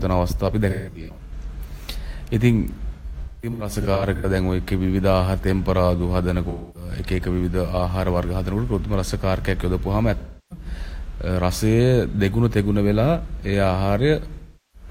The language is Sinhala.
යොදන අවස්ථා අපි දැකලා තියෙනවා. ඉතින් කෘතිම රසකාරක දැන් ඔය එක එක විවිධ ආහාර තෙම්පරාදු හදනකොට එක එක විවිධ ආහාර වර්ග හදනකොට කෘතීම රසකාරකයක් යොදපුවම රසය දෙගුණ තෙගුණ වෙලා ඒ ආහාරය